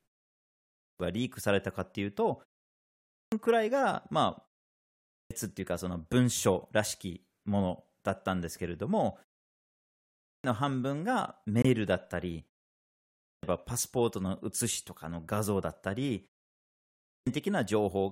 がリークされたかっていうと、分くらいが、まあ、列っていうか、その文書らしきものだったんですけれども、その半分がメールだったり、あえばパスポートの写しとかの画像だったり、的な情報